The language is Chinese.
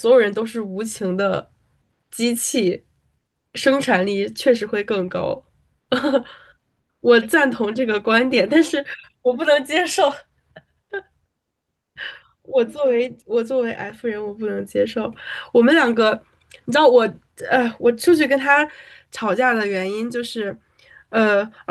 所有人都是无情的机器，生产力确实会更高。我赞同这个观点，但是我不能接受。我作为我作为 F 人，我不能接受。我们两个，你知道我，呃，我出去跟他吵架的原因就是，呃，啊，